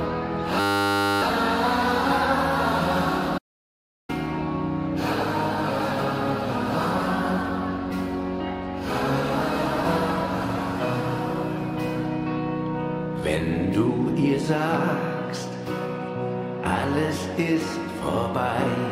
du ihr sagst, alles ist vorbei.